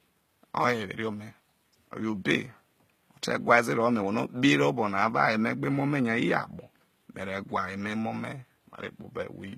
Oye o were ome yo obei ote whae ze no me bi kpoho eve obonana avo aye me gbe emome nyai you akpo, me re gwa aye gbe emo me re kpoba e ewho-oyibo